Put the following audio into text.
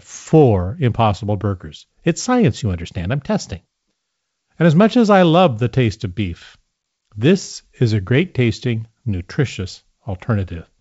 four impossible burgers. It's science, you understand. I'm testing. And as much as I love the taste of beef, this is a great tasting, nutritious alternative.